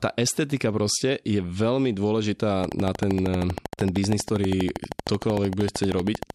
tá estetika proste je veľmi dôležitá na ten ten biznis, ktorý tokoľvek budeš chcieť robiť.